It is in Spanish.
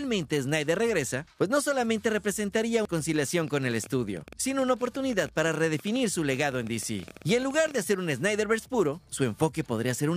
realmente Snyder regresa, pues no solamente representaría reconciliación con el estudio, sino una oportunidad para redefinir su legado en DC. Y en lugar de hacer un Snyderverse puro, su enfoque podría ser un